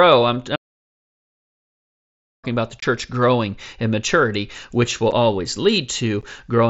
grow, I'm not about the church growing in maturity, which will always lead to growing